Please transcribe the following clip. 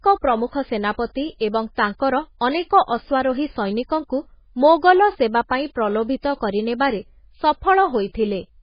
ପ୍ରମୁଖ ସେନାପତି ଏବଂ ତାଙ୍କର ଅନେକ ଅଶ୍ୱାରୋହୀ ସୈନିକଙ୍କୁ ମୋଗଲ ସେବାପାଇଁ ପ୍ରଲୋଭିତ କରିନେବାରେ ସଫଳ ହୋଇଥିଲେ ।